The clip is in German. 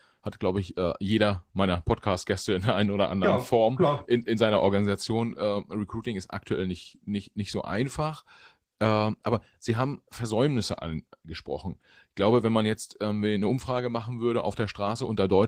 hat, glaube ich, äh, jeder meiner Podcast-Gäste in der einen oder anderen ja, Form in, in seiner Organisation. Äh, Recruiting ist aktuell nicht, nicht, nicht so einfach. Ähm, aber sie haben Versäumnisse angesprochen. Ich glaube, wenn man jetzt ähm, eine Umfrage machen würde auf der Straße unter